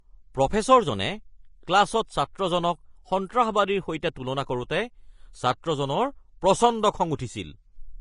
প্ৰফেছৰজনে ক্লাছত ছাত্ৰজনক সন্ত্ৰাসবাদীৰ সৈতে তুলনা কৰোঁতে ছাত্ৰজনৰ প্ৰচণ্ড খং উঠিছিল।